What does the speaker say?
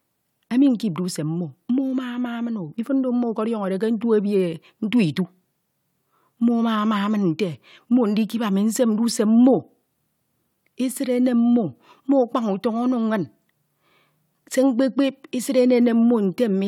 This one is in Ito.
emi mkipde usen mmo. mmo ama ama min ifin do mmo ekediọñode ete ke ntu ebie, ntu itu mmo ama ama min nte, mmo esid enem mmo nte mi